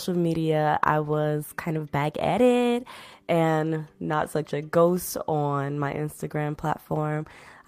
media, I was kind of back at it and not such a ghost on my Instagram platform.